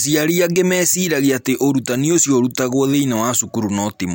Aciari angĩ meciragia atĩ ũrutani ũcio ũrutagwo thĩinĩ wa cukuru no ti